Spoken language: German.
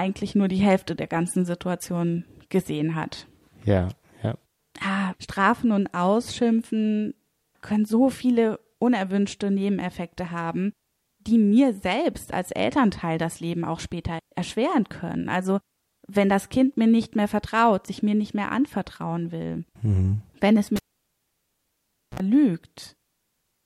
eigentlich nur die Hälfte der ganzen Situation gesehen hat. Ja ah, Strafen und Ausschimpfen können so viele unerwünschte Nebeneffekte haben, die mir selbst als Elternteil das Leben auch später erschweren können. Also wenn das Kind mir nicht mehr vertraut, sich mir nicht mehr anvertrauen will, mhm. wenn es mir lügt,